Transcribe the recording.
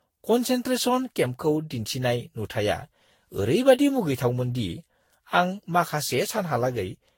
concentration केम्पखौ दिन्थिनाय नुथाइया ओरैबादि मुगैथावमोन दि आं माखासे सानहालागै